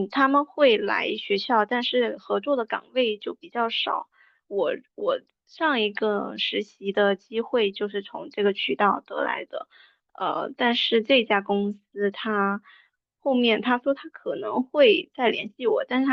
他们会来学校，但是合作的岗位就比较少。我我上一个实习的机会就是从这个渠道得来的，呃，但是这家公司他后面他说他可能会再联系我，但是